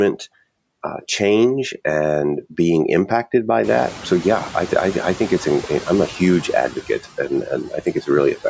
uh, change and being impacted by that. So yeah, I, th- I, th- I think it's in, I'm a huge advocate, and and I think it's really